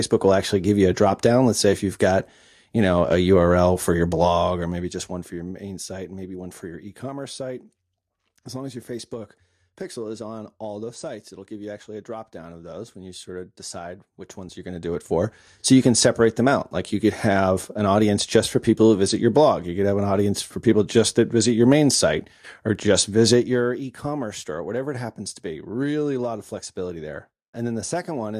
facebook will actually give you a drop down let's say if you've got you know a url for your blog or maybe just one for your main site and maybe one for your e-commerce site as long as your facebook Pixel is on all those sites. It'll give you actually a drop down of those when you sort of decide which ones you're going to do it for. So you can separate them out. Like you could have an audience just for people who visit your blog. You could have an audience for people just that visit your main site or just visit your e commerce store, whatever it happens to be. Really a lot of flexibility there. And then the second one